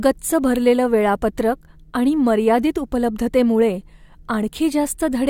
गच्च भरलेलं वेळापत्रक आणि मर्यादित उपलब्धतेमुळे आणखी जास्त धडे